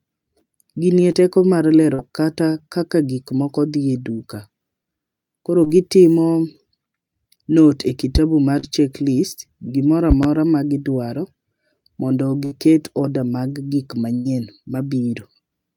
.Ginie teko mar lero kata kaka gik moko dhi e duka. Koro gitimo note e kitabu mar checklist gimoramora ma gidwaro mondo giket order mar gik manyien mabiro.